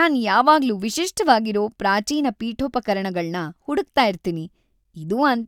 ನಾನ್ ಯಾವಾಗ್ಲೂ ವಿಶಿಷ್ಟವಾಗಿರೋ ಪ್ರಾಚೀನ ಪೀಠೋಪಕರಣಗಳ್ನ ಹುಡುಕ್ತಾ ಇರ್ತೀನಿ. ಇದೂ